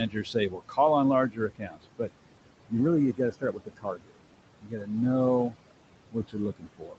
managers say, "Well, call on larger accounts," but you really you got to start with the target. You got to know what you're looking for.